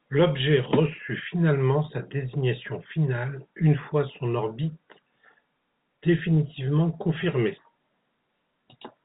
L'objet reçut finalement sa désignation finale une fois son orbite définitivement confirmée.